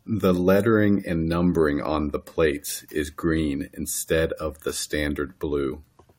The lettering and numbering on the plates is green instead of the standard blue.